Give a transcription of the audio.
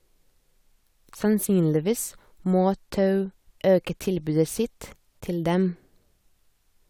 Sannsynligvis må Tou øke tilbudet sitt til dem.